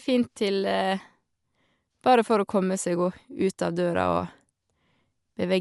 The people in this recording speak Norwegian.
fint til bare for å komme seg oh ut av døra og beveget